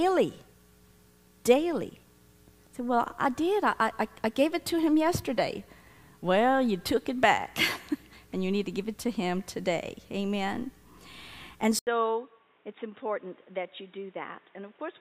daily. Daily. I said, well, I did. I, I, I gave it to Him yesterday. Well, you took it back, and you need to give it to Him today. Amen. And so it's important that you do that. And of course,